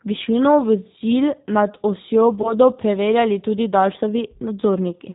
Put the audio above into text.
Višino vozil nad osjo bodo preverjali tudi Darsovi nadzorniki.